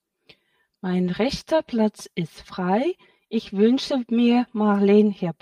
Mein rechter Platz ist frei, ich wünsche mir Marleen herbei.